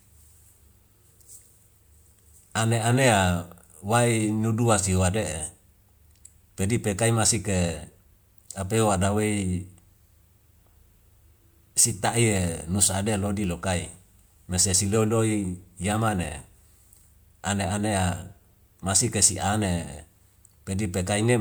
Ane anea wai nidua si wade'e pedi pekai masik apeu ada wei siktai'e nus ade lodi lokai masi asi loloi yaman'e ane anea masik kasi ane pedi pekai